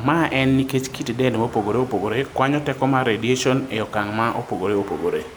ma en nikech kit dend mopogore opogore kwanyo teko mar radiation e okang' ma opogore opogore